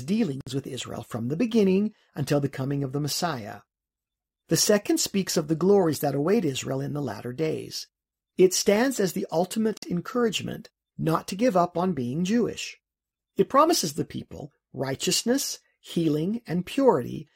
dealings with Israel from the beginning until the coming of the Messiah. The second speaks of the glories that await Israel in the latter days. It stands as the ultimate encouragement not to give up on being Jewish. It promises the people righteousness, healing, and purity